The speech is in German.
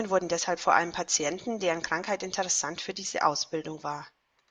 wurden deshalb vor allem Patienten, deren Krankheit interessant für diese Ausbildung war.